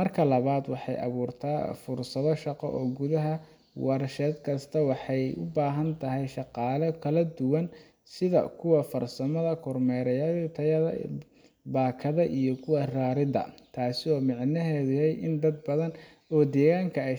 Marka labaad, waxay abuurtaa fursado shaqo oo gudaha ah. Warshad kasta waxay u baahan tahay shaqaale kala duwan sida kuwa farsamada, kormeerayaasha tayada, baakadaha, iyo kuwa raridda. Taas micnaheedu waa in dad badan oo deegaanka ah ay